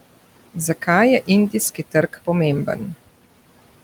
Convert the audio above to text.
Zakaj je indijski trg pomemben?